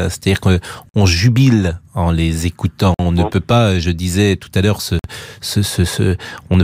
c'est-à-dire qu'on jubile en les écoutant. On ne peut pas, je disais tout à l'heure, ce, ce, ce, on ne